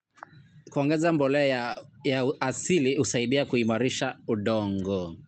Kuongeza mbolea ya asili husaidia kuimarisha udongo.